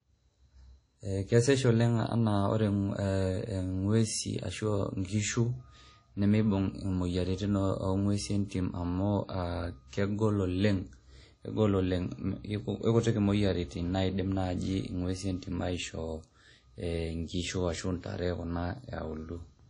Kesesh oleng' ena ore ee ng'uesi ashu a nkishu nemibung' moyiaritin o ng'uesi entim amu aa kegol oleng' kegol oleng', kekutik imoyiaritin naidim ng'uesi entim aishoo nkishu ashu ntare kuna e aulo.